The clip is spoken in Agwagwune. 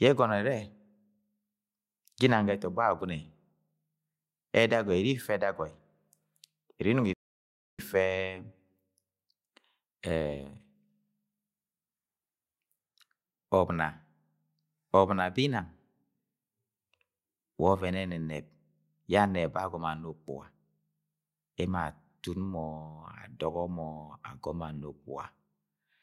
ye ẹgọnọ ẹrẹ ga inang ga ẹtọgbọ Agwagunẹ ẹdagoi iri ifẹ ẹdagọi iri Inong ife ọbuna, ọbuna be Inang wa ọvọn e̱ne̱ne̱b yẹ anẹba agọmọ ana ukpuga emọ atun mọ adọgo mọ ago̱m mọ ana ukpuga